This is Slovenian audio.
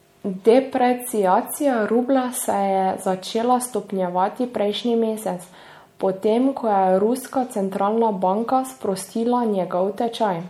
Depreciacija rublja se je začela stopnjevati prejšnji mesec, potem ko je ruska centralna banka sprostila njegov tečaj.